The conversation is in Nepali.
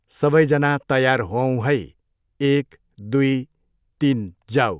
सबैजना तयार होऔँ है, एक दुई तिन, जाऊ!